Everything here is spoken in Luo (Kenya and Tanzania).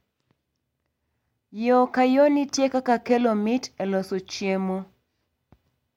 yoo ka yoo nitie kaka kelo mit e loso chiemo